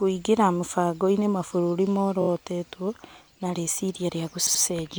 Kũingĩra mũbangoinĩ, mabũrũri morotĩtwo na rĩciria rĩa gũcenjia.